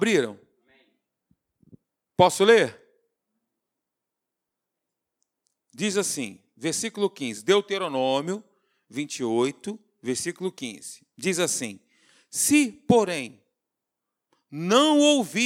abriram? Posso ler? Diz assim, versículo 15, Deuteronômio 28, versículo 15. Diz assim: Se, porém, não ouvires